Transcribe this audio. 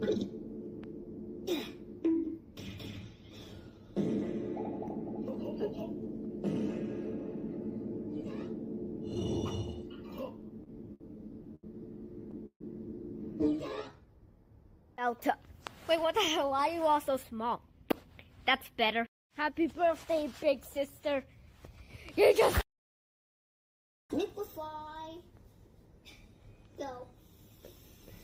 Delta. Wait, what the hell? Why are you all so small? That's better. Happy birthday, big sister. You just liquefy. Go.